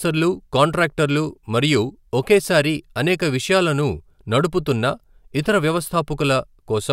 కాంట్రాక్టర్లు మరియు ఒకేసారి అనేక విషయాలను నుడుపుతున్న ఇతర వ్యవస్థాపకుల కోసం